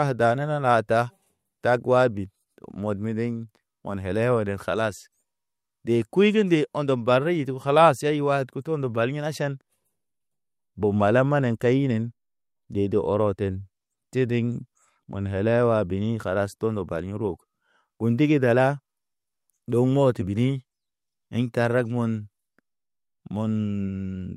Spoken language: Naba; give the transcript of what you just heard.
garaŋ da ne na nata. Ta gwadig mud miniŋ, ɔn hele o ɗe kalas. De kuyi ge nde o̰ nde bari yi du kalas yay tə wayd kuto nde baly aʃan. Bo mala ma ne kaynen, dede ɔrɔten dediŋ. Man hɛlɛ wa beni kalas tondo bani ro, gundig dala ɗɔŋ mɔ tə gini in tarag mɔn, mɔɔn.